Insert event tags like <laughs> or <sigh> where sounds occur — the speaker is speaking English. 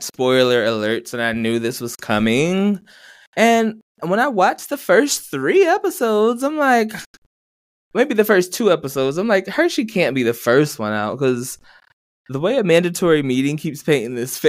spoiler alerts and I knew this was coming. And when I watched the first three episodes, I'm like, maybe the first two episodes, I'm like, Hershii can't be the first one out because the way Amanda Tori Meating keeps painting this <laughs>